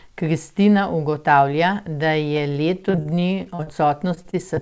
Kristina ugotavlja, da je leto dni odsotnosti s